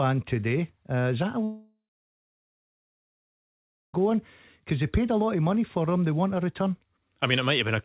today. Uh, is that a going? Because they paid a lot of money for him. They want a return. I mean, it might have been a